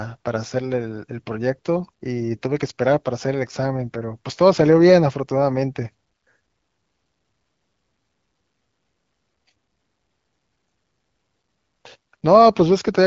para hacer el, el proyecto y tuve que esperar para hacer el examen, pero pues todo salió bien, afortunadamente. No, pues ves que te había